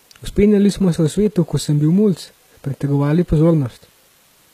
Vzpenjali smo se v svetu, ko sem bil mulc, pritegovali pozornost.